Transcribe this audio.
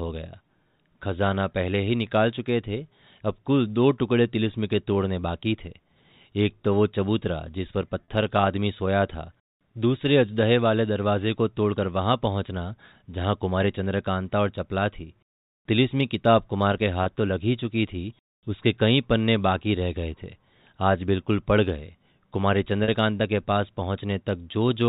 हो गया खजाना पहले ही निकाल चुके थे अब कुल दो टुकड़े तिलिस्म के तोड़ने बाकी थे एक तो वो चबूतरा जिस पर पत्थर का आदमी सोया था दूसरे अजदहे वाले दरवाजे को तोड़कर वहां पहुंचना जहां कुमारी चंद्रकांता और चपला थी तिलिस्मी किताब कुमार के हाथ तो लग ही चुकी थी उसके कई पन्ने बाकी रह गए थे आज बिल्कुल पड़ गए कुमारी चंद्रकांता के पास पहुंचने तक जो जो